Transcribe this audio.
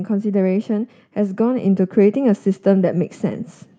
consideration has gone into creating a system that make sense